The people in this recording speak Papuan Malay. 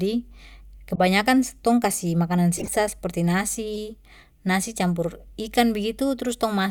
jadi kebanyakan tong kasih makanan sisa seperti nasi, nasi campur ikan begitu trus tong